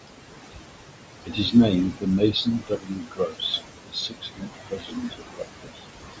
It is named for Mason W. Gross, the sixteenth president of Rutgers.